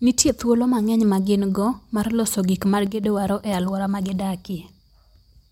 nitie thuolo mang'eny ma gin-go mar loso gik ma gidwaro e alwora ma gidakie.